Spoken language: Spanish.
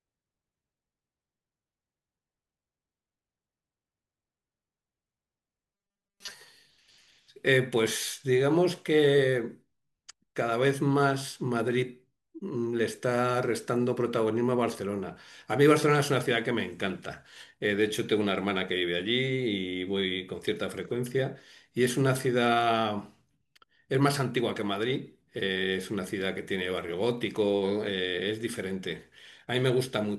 Eh, pues digamos que cada vez más Madrid mm, le está restando protagonismo a Barcelona. A mí Barcelona es una ciudad que me encanta. Eh, de hecho, tengo una hermana que vive allí y voy con cierta frecuencia. Y es una ciudad, es más antigua que Madrid, eh, es una ciudad que tiene barrio gótico, eh, es diferente. A mí me gusta mucho.